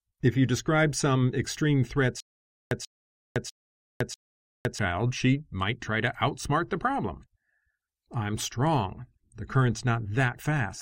If you describe some extreme threats child, she might try to outsmart the problem. I'm strong. The current's not that fast.